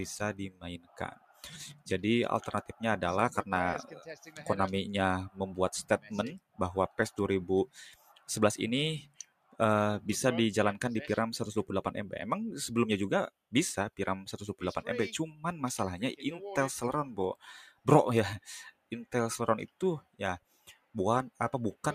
bisa dimainkan. Jadi alternatifnya adalah karena Konami-nya membuat statement bahwa PES 2011 ini uh, bisa dijalankan di Piram 128 MB. Emang sebelumnya juga bisa Piram 128 MB, cuman masalahnya Intel Celeron, bro Bro ya. Intel Celeron itu ya bukan apa bukan